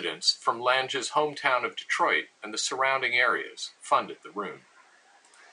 Residents from Lange's hometown of Detroit and the surrounding areas funded the room.